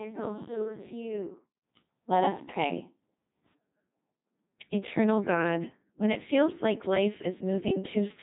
And also with you. Let us pray. Eternal God, when it feels like life is moving too